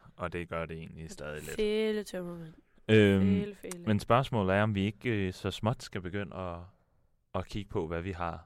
og det gør det egentlig stadig lidt. Fæle tømmermænd. Øhm, fæle, fæle. Men spørgsmålet er, om vi ikke øh, så småt skal begynde at, at kigge på, hvad vi har,